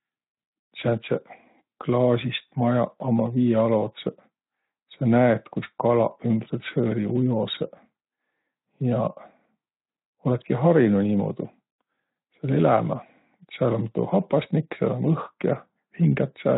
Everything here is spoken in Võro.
sääntseq klaasist majaq ummaq viialodsõq. Sa näet, kuis kalaq ümbretsõõri ujosõq ja olõtki harinuq niimuudu sääl elämä. Sääl um tuu hapasnik, sääl um õhk ja hingät sääl